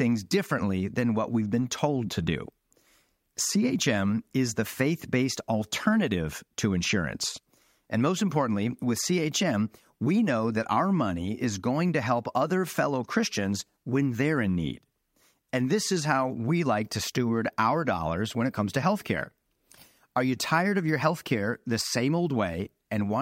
things differently than what we've been told to do. CHM is the faith based alternative to insurance. And most importantly, with CHM, we know that our money is going to help other fellow Christians when they're in need. And this is how we like to steward our dollars when it comes to healthcare. Are you tired of your healthcare the same old way and want